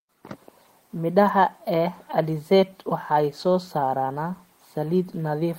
Midhaha ee alizeti waxay soo saaraan saliid nadiif